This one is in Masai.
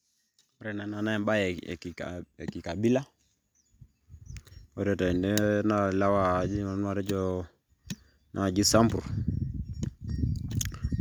ore ena naa ebae e kikabila, ore tene, naa ilewa aidim nanu atejo, naaji isambur,